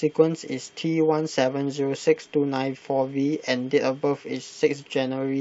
Sequence is T one seven zero six two nine four V and date of birth is six January